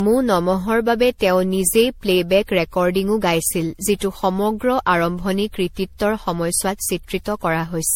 নমঃৰ বাবে তেওঁ নিজেই প্লে'বেক ৰেকৰ্ডিঙো গাইছিল, যিটো সমগ্ৰ আৰম্ভণি কৃতিত্বৰ সময়ছোৱাত চিত্ৰিত কৰা হৈছে।